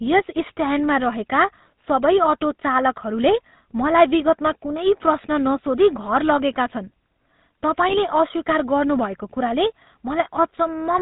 यस स्ट्यान्डमा रहेका सबै अटो चालकहरूले मलाई विगतमा कुनै प्रश्न नसोधी घर लगेका छन्। तपाईँले अस्वीकार गर्नुभएको कुराले मलाई अचम्ममा